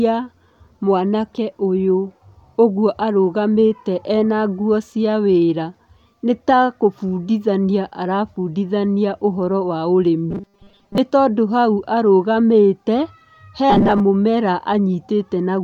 mwanake ũyũ ũguo arũgamĩte ena nguo cia wĩra, nĩ ta kũbunditania arabundithania ũhoro wa ũrĩmi, nĩ tondũ hau arũgamĩte, hena mũmera anyitĩte na